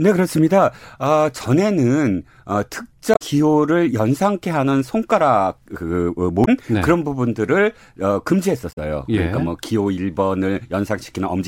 네, 그렇습니다. 아, 전에는 어, 특정 기호를 연상케 하는 손가락 그 어, 모션 네. 그런 부분들을 어, 금지했었어요. 예. 그러니까 뭐 기호 1번을 연상시키는